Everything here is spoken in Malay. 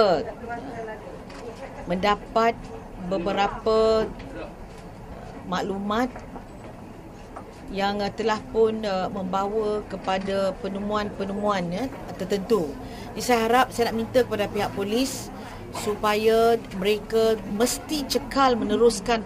mendapat beberapa uh, maklumat yang uh, telah pun uh, membawa kepada penemuan-penemuan ya, tertentu. Jadi saya harap saya nak minta kepada pihak polis supaya mereka mesti cekal meneruskan